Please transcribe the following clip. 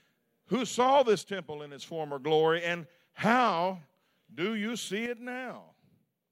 Who saw this temple in its former glory, and how do you see it now?